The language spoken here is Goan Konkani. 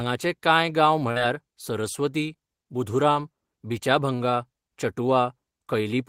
हांगाचे कांय गांव म्हळ्यार सरस्वती, बुधुराम, बिचाभंगा, चटुआ, कैलीपूर